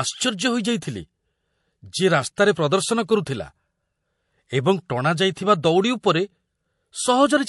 ଆଶ୍ଚର୍ଯ୍ୟ ହୋଇଯାଇଥିଲି ଯିଏ ରାସ୍ତାରେ ପ୍ରଦର୍ଶନ କରୁଥିଲା ଏବଂ ଟଣାଯାଇଥିବା ଦଉଡ଼ି ଉପରେ ସହଜରେ